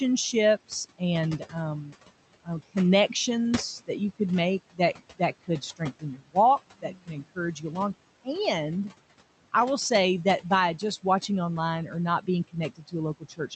relationships and um, uh, connections that you could make that that could strengthen your walk, mm-hmm. that can encourage you along, and I will say that by just watching online or not being connected to a local church,